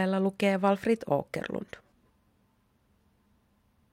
lukee Walfrid Åkerlund.